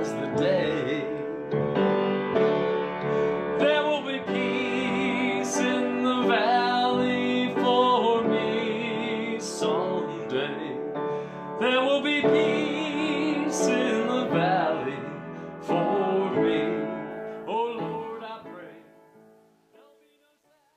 the day. day. There will be peace in the valley for me. Oh Lord, I pray. There'll be no